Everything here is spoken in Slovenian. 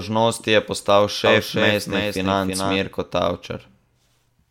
dolžnosti je postal šef mestnih financ Mirko Tavčar.